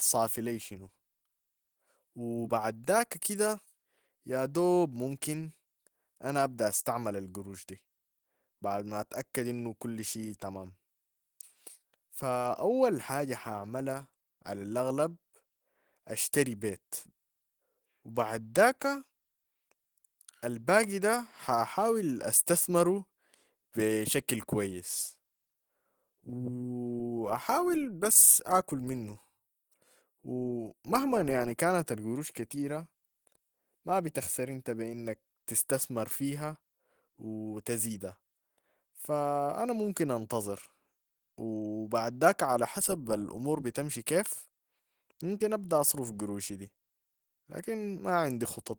الصافي لي شنو و بعد داك كده يادوب ممكن انا ابدا استعمل القروش دي، بعد ما اتأكد انو كل شي تمام، فاول حاجة حاعملها على الاغلب اشتري بيت و بعد داك الباقي ده حاحاول استثمره بشكل كويس و احاول بس اكل منو و مهما يعني كانت القروش كتيرة ما بتخسر انت بانك تستثمر فيها و تزيدها، ف- انا ممكن انتظر و بعد داك على حسب الامور بتمشي كيف، امكن ابدأ اصرف القروش دي، لكن ما عندي خطط